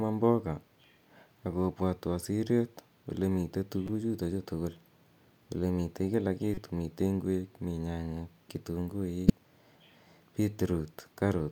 mboga ak kopwatwa sireet ole mitei tuguchutachu tugul. Ole mitei kila kitu, mitei ngwek, mi nyanyek, kitunguik, beetroot karot